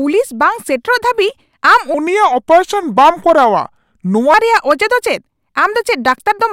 Police ᱵᱟᱝ ᱥᱮᱴᱮᱨᱚᱜ ᱫᱷᱟᱹᱵᱤᱡ ᱟᱢ ᱩᱱᱤᱭᱟᱜ ᱚᱯᱟᱨᱮᱥᱚᱱ ᱵᱟᱢ ᱠᱚᱨᱟᱣᱼᱟ ᱱᱚᱶᱟ ᱨᱮᱭᱟᱜ ᱚᱡᱮ ᱫᱚ ᱪᱮᱫ ? ᱟᱢ ᱫᱚ ᱪᱮᱫ ᱰᱟᱠᱴᱚᱨ ᱫᱚᱢ